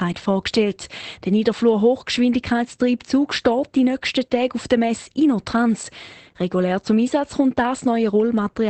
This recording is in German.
vorgestellt. Der Niederflur Hochgeschwindigkeitstriebzug startet die nächsten Tage auf der Messe Inotrans. Regulär zum Einsatz kommt das neue Rollmaterial